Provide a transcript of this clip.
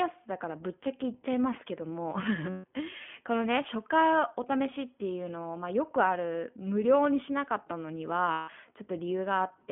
ャストだからぶっちゃけ言っちゃいますけども このね初回お試しっていうのを、まあ、よくある無料にしなかったのにはちょっと理由があっ